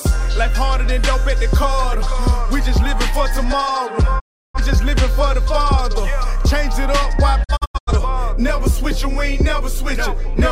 life harder than dope at the Carter. We just living for tomorrow. just living for the Father. Change it up, why bother? Never switching, we ain't never switching. Never